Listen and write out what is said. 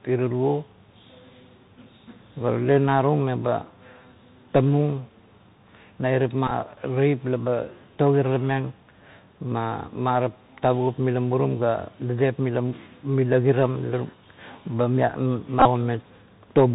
irarun, ga tale narung meba tamung na irapma tiep laba togirarameng ma marap tavugup milamurum ga dadep mila-mila kiram leba magomeng tobuo.